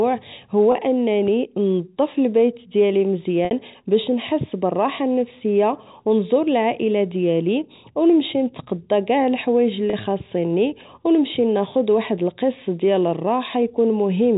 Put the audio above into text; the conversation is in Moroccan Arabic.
هو أنني نظف البيت ديالي مزيان باش نحس بالراحة النفسية أو نزور العائلة ديالي أو نمشي نتقضا ݣاع الحوايج لي خاصيني أو نمشي ناخد واحد القسط ديال الراحة إيكون مهم